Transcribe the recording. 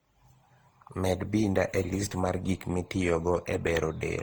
Med binda e list mar gik mitiyogo e bero del